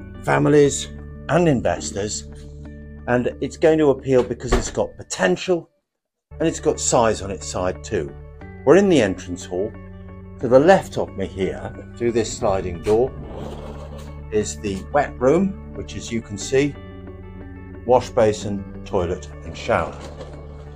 families and investors, and it's going to appeal because it's got potential and it's got size on its side too. We're in the entrance hall, to the left of me here, through this sliding door, is the wet room, which as you can see, wash basin, toilet and shower.